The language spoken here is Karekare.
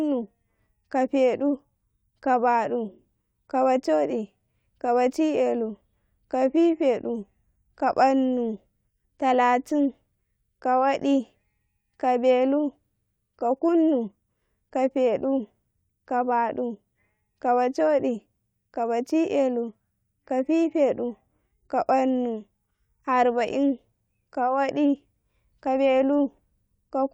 kunnu, ka feɗu ka baɗu, ka bachoɗi, ka baci belu, ka fifeɗu, ka bannu talatin, ka waɗi ka belu, ka kunnu ka fe du, ka baɗu, ka bachodi, ka baci belu, ka fifeɗu, ka bannu, harba'in, ka waɗi, ka belu, ka